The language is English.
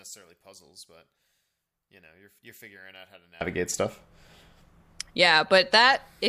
necessarily puzzles, but you know, you're you're figuring out how to navigate stuff. Yeah, but that if